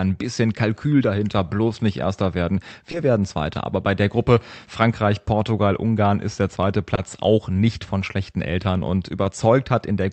ein bisschen Kalkül dahinter. Bloß nicht Erster werden. Wir werden Zweiter. Aber bei der Gruppe Frankreich, Portugal, Ungarn ist der zweite Platz auch nicht von schlechten Eltern und überzeugt hat in der